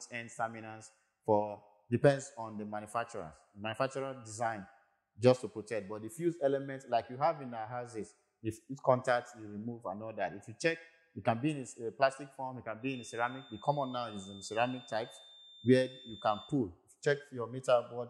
end terminals for depends on the manufacturer, manufacturer design just to protect. But the fuse element, like you have in our houses, if it contacts, you remove and all that. If you check, it can be in a plastic form, it can be in ceramic. The common now is in ceramic types where you can pull. You check your meter board